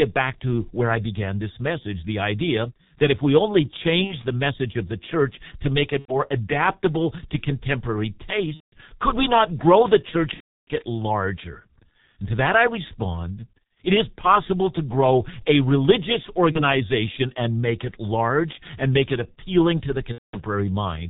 get back to where I began this message the idea that if we only change the message of the church to make it adaptable to contemporary tastes, could we not grow the church it larger? And to that I respond it is possible to grow a religious organization and make it large and make it appealing to the contemporary mind.